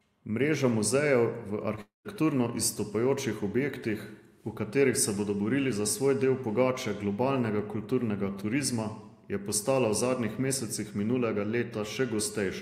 Mreža muzejev v arhitekturno izstopajočih objektih, v katerih se bodo borili za svoj del pogače globalnega kulturnega turizma, je postala v zadnjih mesecih minulega leta še gostejša.